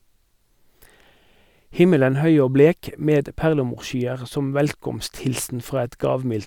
Himmelen høy og blek, med perlemorsskyer som velkomsthilsen fra et gavmildt